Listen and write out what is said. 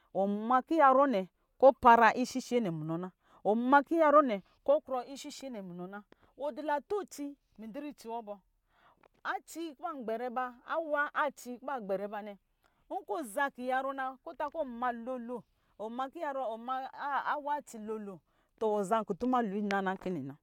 ɔnma kiyarɔ nɛ kɔ ɔpara ishishe nɛ munɔ na ɔma kiyarɔ nɛ kɔ ɔkrɔ ishishe nɛ munɔ na wɔ dɔ lata aci lukpɛ itsi wɔ bɔ awa aci kɔ ban gbɛrɛ ba nɛ, nkɔ ɔ za kiyarɔ na kɔ ɔta kɔ iwɔ mma lolo wɔ ma a a awaci lolo tɔ wɔ zan kutuma lo ina na kɛɛna